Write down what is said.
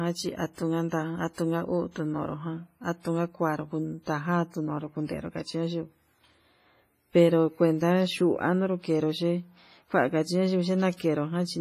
achinada, atuna guo tunonro atuna kuaru kunta janro tuñonro kachenro kacheche, pero kuenta ñonroro kunro yee vakechexhi nakenró nachinga